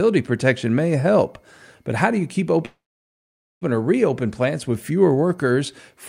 protection may help. But how do you keep open or reopen plants with fewer workers,